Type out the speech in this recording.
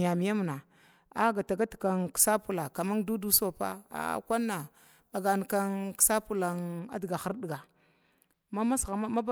amyamiyam na a gata gat kin kin sabula kaman dudu supa a'a kunna bayan kan kan sabulan sabulan adge hirdiga, ma masga homa